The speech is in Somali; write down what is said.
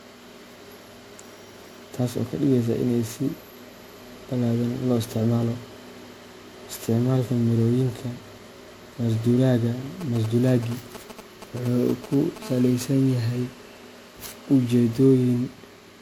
taas oo ka dhigaysa inay si balaadhan loo isticmaalo. Isticmaalka mirooyinka masduulaagii wuxuu ku saleysan yahay